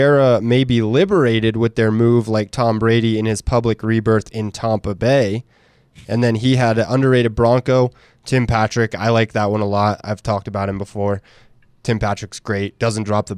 Ciara may be liberated with their move, like Tom Brady in his public rebirth in Tampa Bay. And then he had an underrated Bronco, Tim Patrick. I like that one a lot. I've talked about him before. Tim Patrick's great. Doesn't drop the